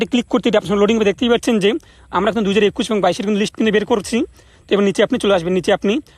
click করতে এটা আপনার লোডিং দেখতেই পাচ্ছেন যে আমরা এখন দু হাজার একুশ এবং বাইশের কিন্তু লিস্ট কিন্তু বের করছি তো এবার নিচে আপনি চলে আসবেন নিচে আপনি